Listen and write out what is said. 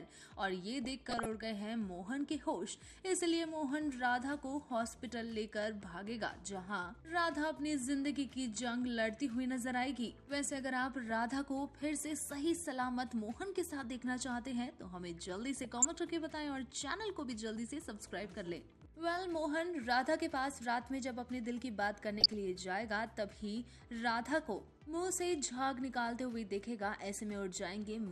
और ये देखकर उड़ गए हैं मोहन के होश इसलिए मोहन राधा को हॉस्पिटल लेकर भागेगा जहां राधा अपनी जिंदगी की जंग लड़ती हुई नजर आएगी वैसे अगर आप राधा को फिर से सही सलामत मोहन के साथ देखना चाहते हैं तो हमें जल्दी से कॉमेंट करके बताएं और चैनल को भी जल्दी से सब्सक्राइब कर ले मिले वेल well, मोहन राधा के पास रात में जब अपने दिल की बात करने के लिए जाएगा तभी राधा को मुंह से झाग निकालते हुए देखेगा ऐसे में उठ जाएंगे